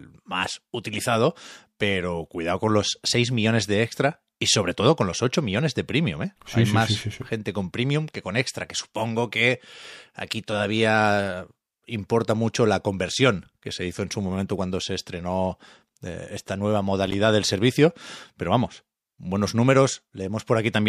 más utilizado, pero cuidado con los 6 millones de extra y sobre todo con los 8 millones de premium. ¿eh? Hay más gente con premium que con extra, que supongo que aquí todavía importa mucho la conversión que se hizo en su momento cuando se estrenó eh, esta nueva modalidad del servicio, pero vamos, buenos números. Leemos por aquí